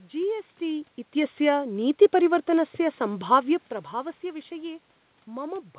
GST. इत्यस्य नीतिपरिवर्तनस्य सम्भाव्यप्रभावस्य विषये मम